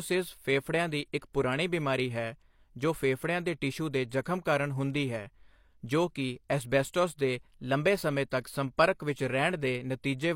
ਫੇਫੜਿਆਂ ਦੀ ਇੱਕ ਪੁਰਾਣੀ ਬਿਮਾਰੀ ਹੈ ਜੋ ਫੇਫੜਿਆਂ ਦੇ ਟਿਸ਼ੂ ਦੇ ਜ਼ਖ਼ਮ ਕਾਰਨ ਹੁੰਦੀ ਹੈ, ਜੋ ਕਿ ਐਸਬੈਸਟੋਸ ਦੇ ਲੰਬੇ ਸਮੇਂ ਤੱਕ ਸੰਪਰਕ ਵਿੱਚ ਰਹਿਣ ਦੇ ਨਤੀਜੇ